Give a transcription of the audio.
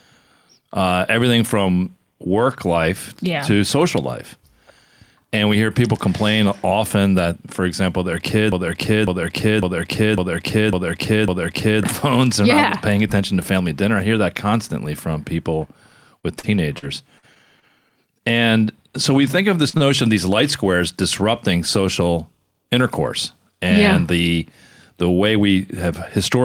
uh, everything from work life yeah. to social life. And we hear people complain often that, for example, their kids phones and yeah. not paying attention to family dinner. I hear that constantly from people with teenagers. And so we think of this notion of these light squares disrupting social intercourse and yeah. the the way we have historically